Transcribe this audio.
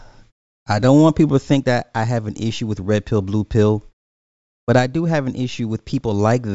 I don't want people to think that I have an issue with red pill, blue pill, but I do have an issue with people like